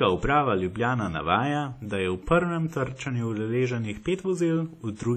uprava Ljubljana navaja, da je v prvem trčenju udeleženih pet vozil, v